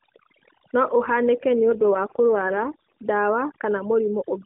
No ũhanĩke nĩũndũ wa kũrwara, ndawa kana mũrimũ ũngĩ.